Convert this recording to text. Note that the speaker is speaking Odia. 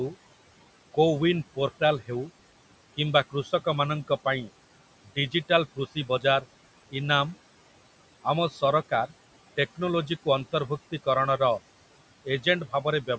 କୋୱିନ୍ ପୋର୍ଟାଲ୍ ହେଉ କିମ୍ବା କୃଷକମାନଙ୍କ ପାଇଁ ଡିଜିଟାଲ୍ କୃଷି ବଜାର 'ଇନାମ୍', ଆମ ସରକାର ଟେକ୍ନୋଲୋଜିକୁ ଅନ୍ତର୍ଭୁକ୍ତୀକରଣର ଏଜେଣ୍ଟ ଭାବରେ